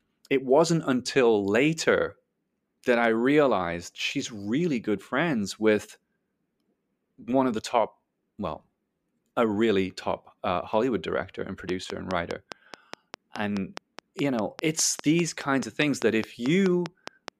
It wasn't until later that I realized she's really good friends with one of the top, well, a really top uh, Hollywood director and producer and writer. And, you know, it's these kinds of things that if you,